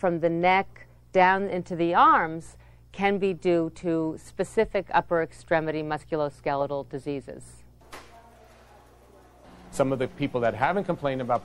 from the neck down into the arms can be due to specific upper extremity musculoskeletal diseases. Some of the people that haven't complained about